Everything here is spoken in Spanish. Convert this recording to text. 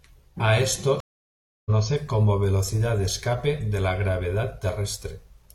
A esto conoce como velocidad de escape de la gravedad terrestre.